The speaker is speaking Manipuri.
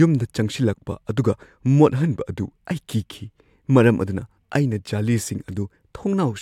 ꯌꯨꯝꯗ ꯆꯪꯁꯤꯜꯂꯛꯄ ꯑꯗꯨꯒ ꯃꯣꯠꯍꯟꯕ ꯑꯗꯨ ꯑꯩ ꯀꯤꯈꯤ, ꯃꯔꯝ ꯑꯗꯨꯅ ꯑꯩꯅ ꯖꯥꯂꯤꯁꯤꯡ ꯑꯗꯨ ꯊꯣꯡꯅꯥꯎꯁꯤꯡꯗ